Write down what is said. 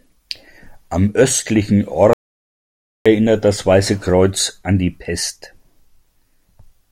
Am östlichen erinnert das Weiße Kreuz an die Pest.